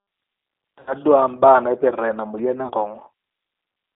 taadua imbaa naaipirta ina mweyian enkong'u